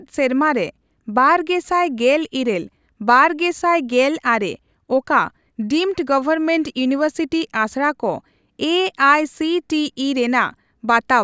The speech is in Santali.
ᱥᱮᱨᱢᱟᱨᱮ ᱵᱟᱨᱜᱮᱥᱟᱭ ᱜᱮᱞ ᱤᱨᱟᱹᱞᱼ ᱵᱵᱟᱨᱜᱮᱥᱟᱭ ᱜᱮᱞ ᱟᱨᱮ ᱚᱠᱟ ᱰᱤᱢᱰ ᱜᱚᱣᱚᱨᱢᱮᱱᱴ ᱤᱭᱩᱱᱤᱣᱮᱨᱥᱤᱴᱤ ᱟᱥᱲᱟ ᱠᱚ A I C T E ᱨᱮᱱᱟᱜ ᱵᱟᱛᱟᱣᱟᱜ